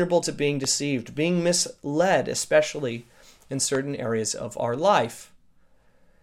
to being deceived, being misled, especially in certain areas of our life.